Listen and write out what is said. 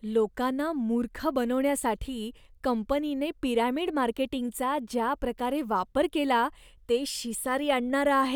लोकांना मूर्ख बनवण्यासाठी कंपनीने पिरॅमिड मार्केटींगचा ज्या प्रकारे वापर केला ते शिसारी आणणारं आहे.